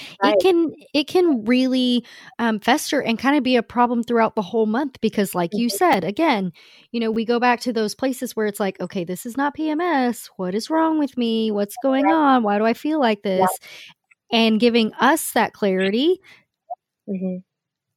right. it can it can really um fester and kind of be a problem throughout the whole month because like you mm-hmm. said, again, you know, we go back to those places where it's like, okay, this is not PMS. What is wrong with me? What's going on? Why do I feel like this? Yeah. And giving us that mm-hmm. clarity mm-hmm.